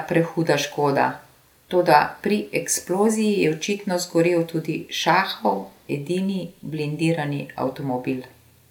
prehuda škoda, toda pri eksploziji je očitno zgorel tudi šahov edini blindirani avtomobil.